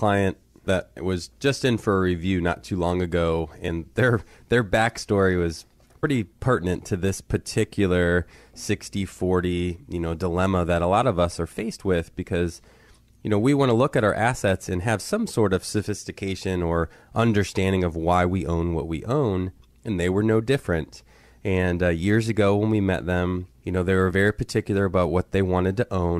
client that was just in for a review not too long ago, and their their backstory was pretty pertinent to this particular 60-40 you know dilemma that a lot of us are faced with because you know we want to look at our assets and have some sort of sophistication or understanding of why we own what we own, and they were no different. And uh, years ago when we met them, you know they were very particular about what they wanted to own,